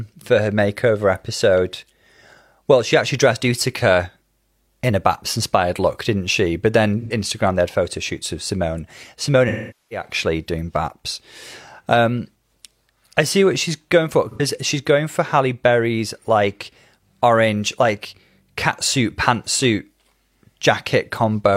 for her makeover episode. Well, she actually dressed Utica in a Baps inspired look, didn't she? But then Instagram, they had photo shoots of Simone, Simone actually doing Baps. Um, I see what she's going for because she's going for Halle Berry's like orange, like catsuit, pantsuit, jacket combo,